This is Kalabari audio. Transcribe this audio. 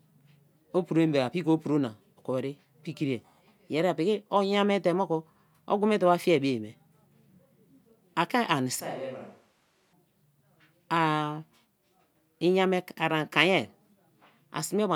opro emi be-a piki ke opro na oko weri pikri. Yeri a piki inya me te moku ogu me te wa fieari bo. me a ke an soa be bra a inya me a kain ya a sin be bio